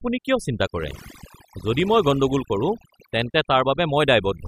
আপুনি কিয় চিন্তা কৰে? যদি মই গণ্ডগোল কৰোঁ তেন্তে তাৰ বাবে মই দায়বদ্ধ।